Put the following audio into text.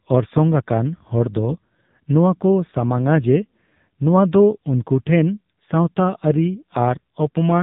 ᱚᱨᱥᱚᱝ ᱟᱠᱟᱱ ᱦᱚᱲ ᱫᱚ ᱱᱚᱣᱟ ᱠᱚ ᱥᱟᱢᱟᱝ ᱟ ᱡᱮ ᱱᱚᱣᱟ ᱫᱚ ᱩᱱᱠᱩ ᱴᱷᱮᱱ ᱥᱟᱣᱛᱟᱨᱤ ᱟᱨ ᱟᱯᱚᱱᱢᱟᱹᱱ